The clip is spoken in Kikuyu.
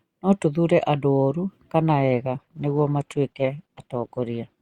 no tũthuure andũ oru kana ega nĩguo matuĩke atongoria